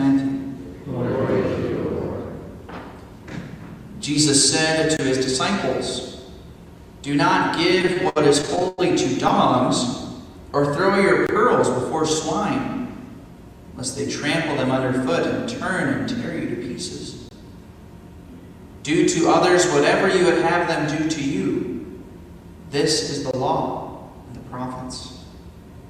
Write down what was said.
Matthew. Jesus said to his disciples, do not give what is holy to dogs, or throw your pearls before swine, lest they trample them underfoot and turn and tear you to pieces. Do to others whatever you would have them do to you. This is the law and the prophets.